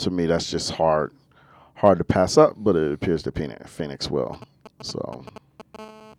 to me, that's just hard hard to pass up, but it appears that Phoenix will. So,